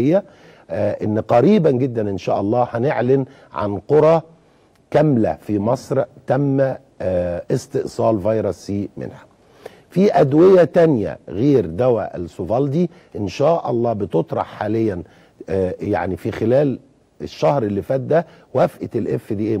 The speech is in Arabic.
آه، ان قريبا جدا ان شاء الله هنعلن عن قرى كامله في مصر تم آه، استئصال فيروس سي منها في ادويه تانية غير دواء السوفالدي ان شاء الله بتطرح حاليا آه، يعني في خلال الشهر اللي فات ده وافقت الاف دي اي